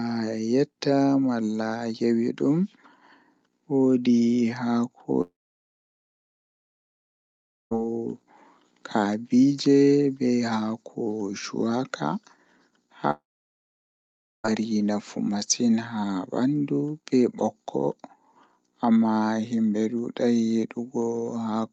bedon wiya wuro man bedon wiya dum man weli am masin ngam mi tawi hundeeji duddun jei mi laaran mi laari dum bo weli am masin mi